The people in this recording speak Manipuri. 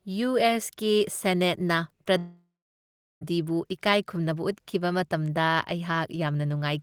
ꯌꯨ.ꯑꯦꯁ.ꯀꯤ ꯁꯦꯅꯦꯠꯅ ꯄ꯭ꯔꯙꯥꯟ ꯃꯣꯗꯤꯕꯨ ꯏꯀꯥꯏꯈꯨꯝꯅꯕ ꯎꯠꯈꯤꯕ ꯃꯇꯝꯗ ꯑꯩꯍꯥꯛ ꯌꯥꯝꯅ ꯅꯨꯡꯉꯥꯏꯈꯤ